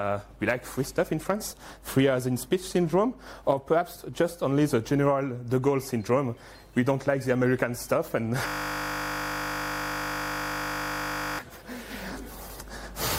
we like free stuff in France, free as in speech syndrome, or perhaps just only the general de Gaulle syndrome. We don't like the American stuff and